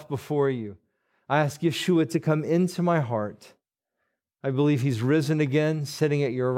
before you. I ask Yeshua to come into my heart. I believe he's risen again, sitting at your